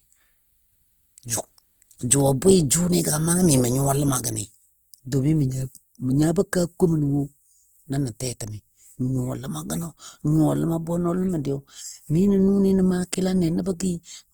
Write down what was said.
jʊ a bwɨ jʊnɨ ga maa mi mə nyuwa ləma gəni domin ma nyabɔ kaa koman wo nəbo tɛtɛmi, n nyuwa ləma gənɔ, nyuwa ləma bwenɔlən məndiyo, mi nə nʊnɨ na maa kilane nənɔ gii